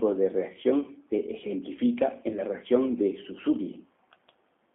de reacción se ejemplifica en la reacción de Suzuki.